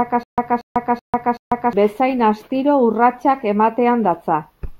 bezain astiro urratsak ematean datza.